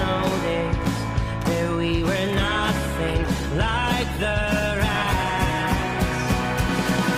notice that we were not.